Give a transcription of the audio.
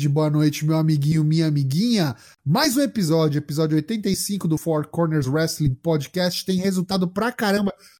boa noite, meu amiguinho, minha amiguinha. Mais um episódio, episódio 85 do Four Corners Wrestling Podcast. Tem resultado pra caramba